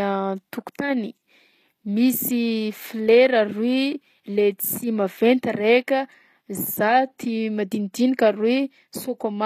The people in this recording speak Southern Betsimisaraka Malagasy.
an-tokotany: misy folera roy, letchi maventy raika, zaty madinidinika roy, sokomanga